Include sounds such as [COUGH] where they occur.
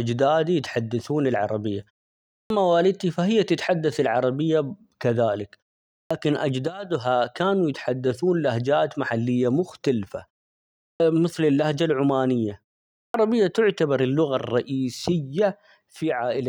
أجدادي يتحدثون العربية، أما والدتي فهي تتحدث العربية كذلك، لكن أجدادها كانوا يتحدثون لهجات محلية مختلفة [HESITATION] مثل اللهجة العمانية، العربية تعتبر اللغة الرئيسية في عائلتنا،